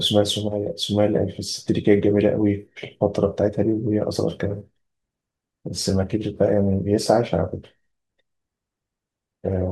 اسمها سمية سمية العيد في الست دي كانت جميلة قوي في الفترة بتاعتها دي وهي أصغر كمان بس ما كبرت بقى يعني بيسعى على فكرة. آه